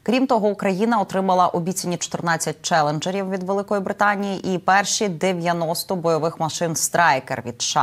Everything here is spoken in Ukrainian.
Крім того, Україна отримала обіцяні 14 челенджерів від Великої Британії і перші 90 бойових машин страйкер від США.